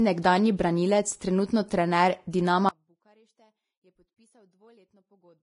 nekdanji branilec, trenutno trener Dinama pogodbo.